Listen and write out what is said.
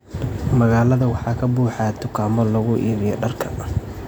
Magaalada waxaa ka buuxa dukaamo lagu iibiyo dharka.